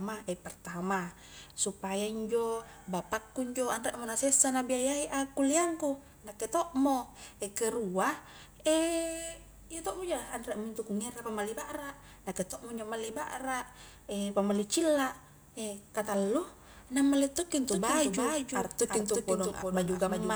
pertama, supaya injo bapakku injo anre mo na sessa na biaya i a kulliang ku, nakke tokmo, ke rua, iya tokmo injo, anre mo intu ku ngera pammali bakra, nakke tokmo injo malli bakra, pamalli cilla, katallu na malli tokki intu baju, arak tokki intu kodong akbaju